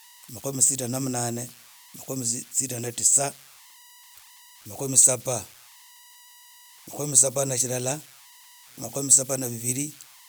makhomi saba. Mamkhomi sab ana shillala makhomi sab ana bibiri